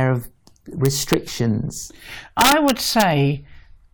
of restrictions? I would say